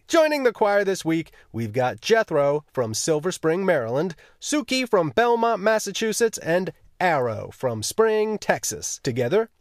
Joining the choir this week, we've got Jethro from Silver Spring, Maryland, Suki from Belmont, Massachusetts, and Arrow from Spring, Texas. Together,